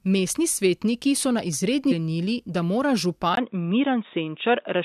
Mestni svetniki so na izredni sklenili, da mora župan Miran Senčar